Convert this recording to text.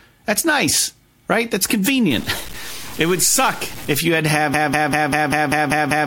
That's nice, right? That's convenient. it would suck if you had to have